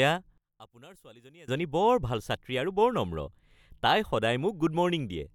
জয়া, আপোনাৰ ছোৱালীজনী এজনী বৰ ভাল ছাত্ৰী আৰু বৰ নম্ৰ। তাই সদায় মোক গুড মৰ্ণিং দিয়ে।